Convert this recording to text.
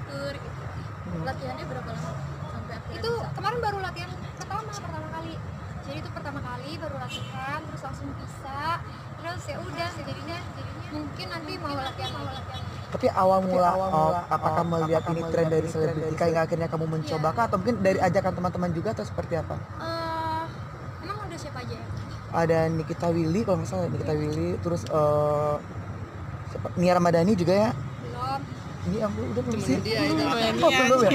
lentur gitu hmm. latihannya berapa lama sampai itu bisa. kemarin baru latihan pertama pertama kali jadi itu pertama kali baru latihan terus langsung bisa terus ya udah jadinya mungkin nanti mau latihan lagi tapi awal mula oh, apakah melihat ini tren dari selebriti hingga akhirnya kamu mencoba yeah. kah atau mungkin dari ajakan teman-teman juga atau seperti apa? ada Nikita Willy kalau nggak salah Nikita Willy terus uh, siapa? Nia Ramadhani juga ya belum ini aku udah belum sih dia, oh, belum